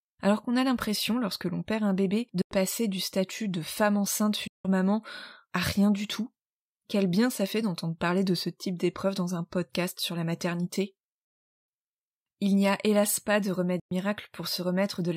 Alors qu'on a l'impression, lorsque l'on perd un bébé, de passer du statut de femme enceinte future maman à rien du tout, quel bien ça fait d'entendre parler de ce type d'épreuve dans un podcast sur la maternité. Il n'y a hélas pas de remède miracle pour se remettre de la